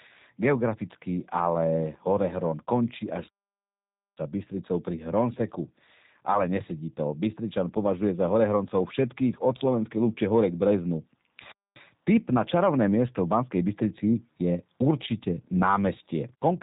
geograficky, ale horehron končí až za Bystricou pri Hronseku. Ale nesedí to. Bystričan považuje za horehroncov všetkých od Slovenskej Lubče hore k Breznu. Typ na čarovné miesto v Banskej Bystrici je určite námestie. Konkrétne